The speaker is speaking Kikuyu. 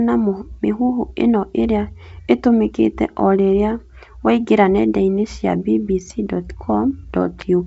na mĩhuhu ĩno ĩrĩa ĩtũmĩkĩte orĩrĩa waingĩra nenda inĩ cia bbc.co.uk